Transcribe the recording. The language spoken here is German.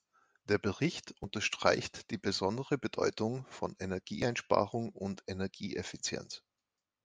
Der Bericht unterstreicht die besondere Bedeutung von Energieeinsparung und Energieeffizienz.